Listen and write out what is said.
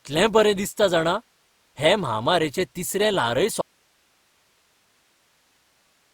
कितलें बरें दिसता जाणा, हे म्हामारेचें तिसरें ल्हारय मेळटलें